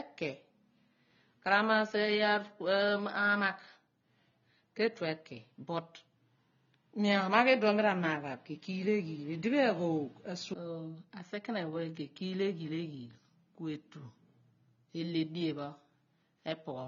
reki, kalamosighe, iyaar, ku amagh ke tue ki but mi amagh duo mi ra naghabo kekiil egheel i dipho a hoogh kiikeel egheel egheel ku etu ele edien pho ephughol